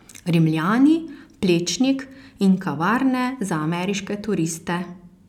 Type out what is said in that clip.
Rimljani, Plečnik in kavarne za ameriške turiste.